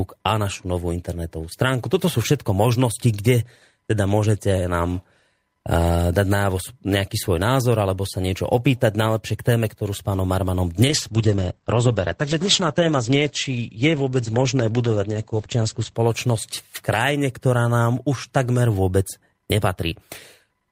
a našu novú internetovú stránku. Toto sú všetko možnosti, kde teda môžete nám uh, dať najavo nejaký svoj názor alebo sa niečo opýtať najlepšie k téme, ktorú s pánom Armanom dnes budeme rozoberať. Takže dnešná téma znie, či je vôbec možné budovať nejakú občianskú spoločnosť v krajine, ktorá nám už takmer vôbec nepatrí.